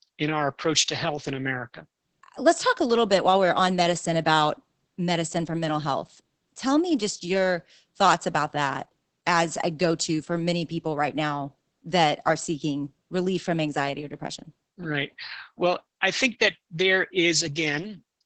in our approach to health in America let's talk a little bit while we're on medicine about medicine for mental health. Tell me just your thoughts about that as a go to for many people right now that are seeking relief from anxiety or depression. Right. Well, I think that there is, again,